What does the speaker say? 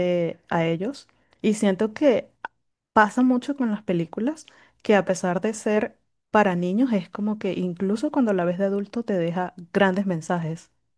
a ellos. Y siento que Pasa mucho con las películas que a pesar de ser para niños, es como que incluso cuando la ves de adulto te deja grandes mensajes.